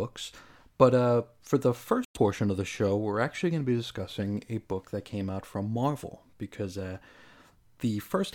books. But uh, for the first portion of the show, we're actually going to be discussing a book that came out from Marvel because uh, the first